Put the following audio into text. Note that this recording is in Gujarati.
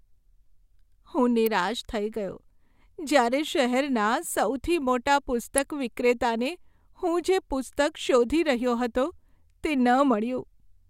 હું નિરાશ થઈ ગયો જ્યારે શહેરના સૌથી મોટા પુસ્તક વિક્રેતાને હું જે પુસ્તક શોધી રહ્યો હતો તે ન મળ્યું.